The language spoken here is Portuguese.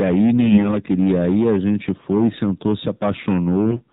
ir, nem ela queria ir. A gente foi, sentou, se apaixonou